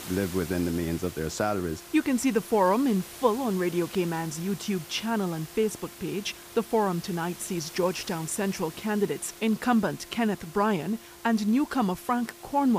live within the means of their salaries. You can see the forum in full on Radio Cayman's YouTube channel and Facebook page. The forum tonight sees Georgetown Central candidates incumbent Kenneth Bryan and newcomer Frank Cornwall,